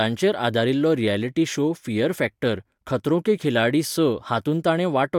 आदारिल्लो reality show Fear Factor, Khatron ke Khiladi स हातूंत ताणें वांटो